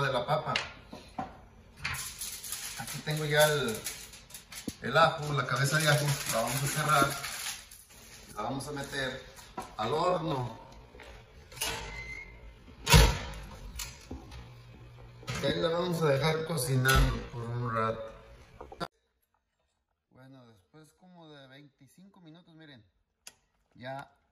de la papa. Aquí tengo ya el, ajo, la cabeza de ajo. La vamos a cerrar. La vamos a meter al horno. Ahí la vamos a dejar cocinando por un rato. Bueno, después como de 25 minutos, miren, ya